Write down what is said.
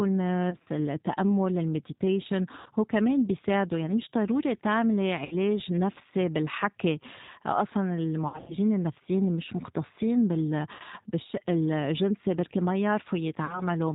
المايندفولنس التأمل المديتيشن هو كمان بيساعدوا يعني مش ضروري تعملي علاج نفسي بالحكي أصلا المعالجين النفسيين مش مختصين بال بالشق الجنسي بركي ما يعرفوا يتعاملوا